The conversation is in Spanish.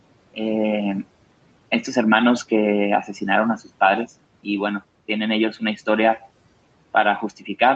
eh, estos hermanos que asesinaron a sus padres y bueno, tienen ellos una historia para justificarlo,